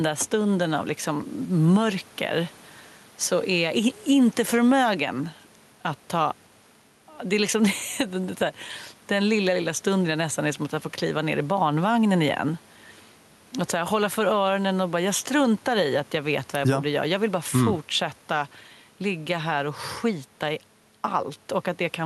där stunden av liksom mörker så är jag inte förmögen att ta det är liksom den, lilla, lilla stunden jag nästan är som att jag får kliva ner i barnvagnen igen. Att så här, hålla för öronen och bara, jag struntar i att jag vet vad jag ja. borde göra. Jag vill bara mm. fortsätta ligga här och skita i allt. Och att det kan